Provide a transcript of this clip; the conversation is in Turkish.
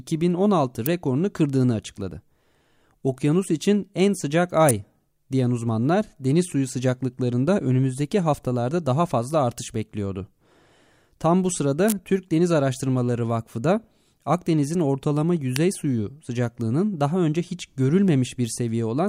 2016 rekorunu kırdığını açıkladı. Okyanus için en sıcak ay diyen uzmanlar deniz suyu sıcaklıklarında önümüzdeki haftalarda daha fazla artış bekliyordu. Tam bu sırada Türk Deniz Araştırmaları Vakfı da Akdeniz'in ortalama yüzey suyu sıcaklığının daha önce hiç görülmemiş bir seviye olan